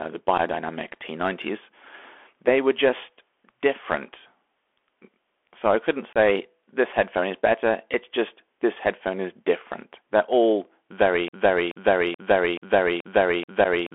uh, the Beyerdynamic T90s. They were just different. So I couldn't say this headphone is better. It's just this headphone is different. They're all very had